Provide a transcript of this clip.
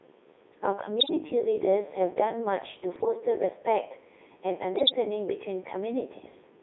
our community leaders have done much to foster respect and understanding between communities